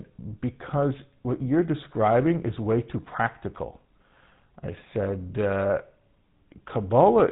because what you're describing is way too practical. I said uh, Kabbalah